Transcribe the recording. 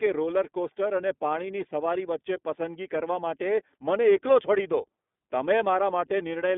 કે, રોલરકોસ્ટર અને પાણીની સવારી વચ્ચે પસંદગી કરવા માટે 'મને એકલો છોડી દો', તમે મારા માટે નિર્ણય